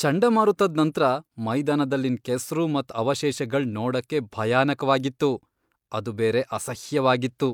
ಚಂಡಮಾರುತದ್ ನಂತ್ರ ಮೈದಾನದಲ್ಲಿನ್ ಕೆಸ್ರು ಮತ್ ಅವಶೇಷಗಳ್ ನೋಡಕ್ಕೆ ಭಯಾನಕವಾಗಿತ್ತು. ಅದು ಬೇರೆ ಅಸಹ್ಯವಾಗಿತ್ತು.